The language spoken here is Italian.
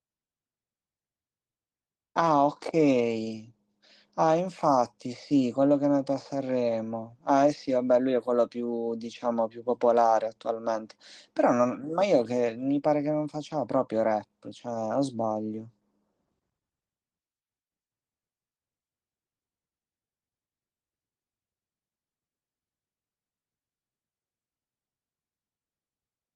Ah, ok. Ah, infatti, sì, quello che è nato a Sanremo. Ah, eh sì, vabbè, lui è quello più, diciamo, più popolare attualmente. Però, non- ma io che mi pare che non faccia proprio rap, cioè, o sbaglio.